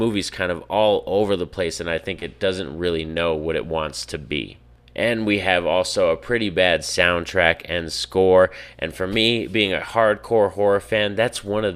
movie's kind of all over the place and I think it doesn't really know what it wants to be. And we have also a pretty bad soundtrack and score. And for me, being a hardcore horror fan, that's one of